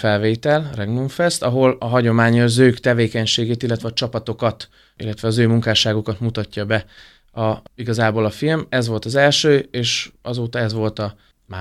filmfelvétel, Regnum Fest, ahol a hagyományőrzők tevékenységét, illetve a csapatokat, illetve az ő munkásságukat mutatja be a, igazából a film. Ez volt az első, és azóta ez volt a